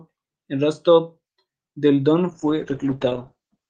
en Rostov del Don fue reclutado.